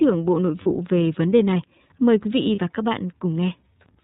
trưởng Bộ Nội vụ về vấn đề này. Mời quý vị và các bạn cùng nghe.